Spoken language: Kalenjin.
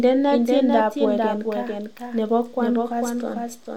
Indene tyendab wegen gaa nebo kwaan kaston